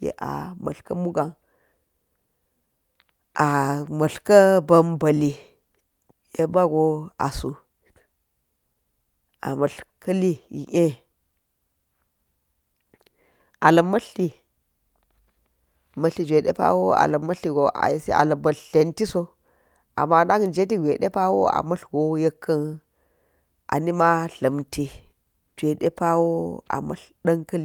yek a mtla̱r ka̱ muga̱n a mtla̱rka̱ ba̱n ba̱li, yek ma̱go a su a mtla̱r kali i a, alam mla̱rti mtlarti jwai ɗepa̱wo a lam mtlamtigo a yiso a mtlam dlantiso amma nak jetti gwai depawo amtlargo yekkan a nima tla̱mti juwai ɗepa̱wo a mtla̱r da̱n